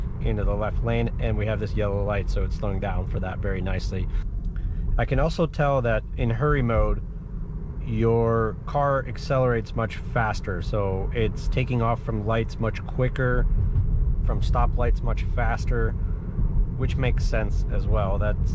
into the left lane and we have this yellow light so it's slowing down for that very nicely. I can also tell that in hurry mode, your car accelerates much faster. So it's taking off from lights much quicker, from stoplights much faster, which makes sense as well. That's